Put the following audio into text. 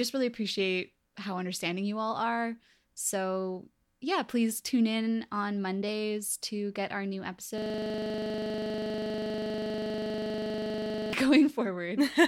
just really appreciate how understanding you all are. So yeah, please tune in on Mondays to get our new episodes. going forward.